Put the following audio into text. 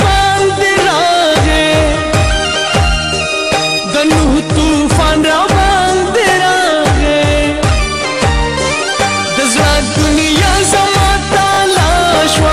باندې راغې د نوح طوفان را باندې راغې د زړه دنیا زما تالا شوه